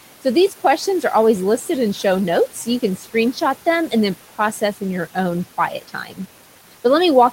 So, these questions are always listed in show notes. So you can screenshot them and then process in your own quiet time. But let me walk